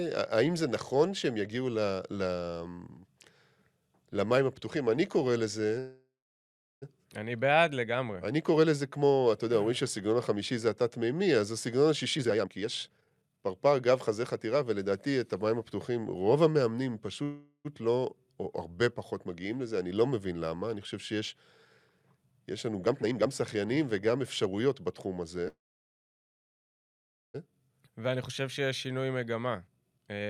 האם זה נכון שהם יגיעו ל, ל, למים הפתוחים? אני קורא לזה אני בעד לגמרי. אני קורא לזה כמו, אתה יודע, כן. אומרים שהסגנון החמישי זה התת-מימי, אז הסגנון השישי זה הים, כי יש פרפר, גב, חזה, חתירה, ולדעתי את המים הפתוחים, רוב המאמנים פשוט לא, או הרבה פחות מגיעים לזה, אני לא מבין למה, אני חושב שיש יש לנו גם תנאים, גם שחיינים וגם אפשרויות בתחום הזה. ואני חושב שיש שינוי מגמה. אה,